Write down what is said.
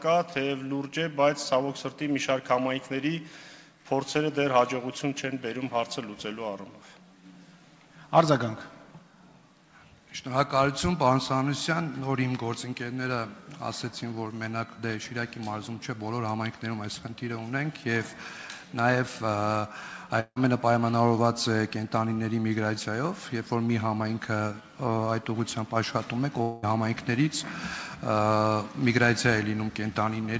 կա, թեև լուրջ է, բայց ցավոք սրտի մի շարք համայնքների փորձերը դեռ հաջողություն չեն բերում հարցը լուծելու առումով։ Արձագանք Շնորհակալություն պարոն Սանուսյան, նոր իմ գործընկերները ասացին, որ մենակ դե Շիրակի մարզում չէ, բոլոր համայնքներում այս խնդիրը ունենք եւ նաեւ այդ ամենը պայմանավորված է կենտանիների միգրացիայով, երբ որ մի համայնքը այդ ուղությամբ աշխատում է կողքի համայնքներից, միգրացիա է լինում կենտանիների։